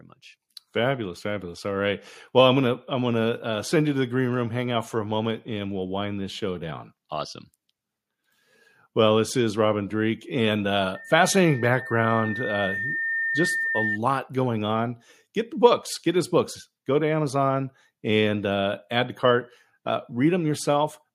much. Fabulous, fabulous. All right. Well, I'm gonna I'm gonna uh, send you to the green room, hang out for a moment, and we'll wind this show down. Awesome. Well, this is Robin Dreeke, and uh, fascinating background. Uh, just a lot going on. Get the books. Get his books. Go to Amazon and uh, add to cart. Uh, read them yourself.